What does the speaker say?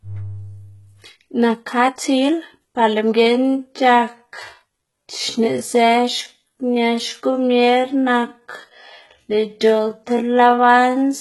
Nak kad sil par lëꞌ mginn c̲h̲ak xneꞌzëña xkomier nak, lëꞌ c̲h̲oꞌl tib labans